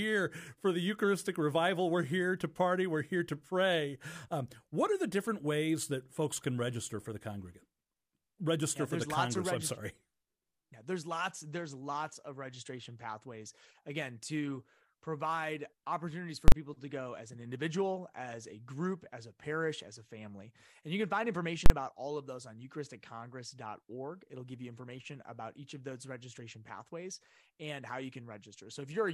here for the Eucharistic revival. We're here to party. We're here to pray. Um, what are the different ways that folks can register for the congregate? register yeah, for the Congress. Regist- I'm sorry. Yeah, there's lots. There's lots of registration pathways. Again, to provide opportunities for people to go as an individual, as a group, as a parish, as a family. And you can find information about all of those on eucharisticcongress.org. It'll give you information about each of those registration pathways and how you can register. So if you're a